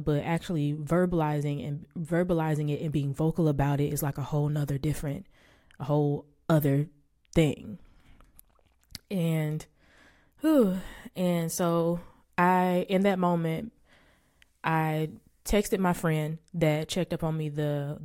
but actually verbalizing and verbalizing it and being vocal about it is like a whole nother different, a whole other thing. And Whew. And so I, in that moment, I texted my friend that checked up on me the